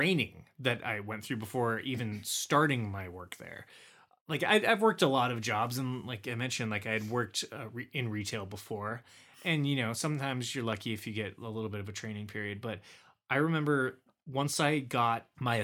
training that I went through before even starting my work there. Like I, have worked a lot of jobs, and like I mentioned, like I had worked uh, re- in retail before, and you know sometimes you're lucky if you get a little bit of a training period. But I remember once I got my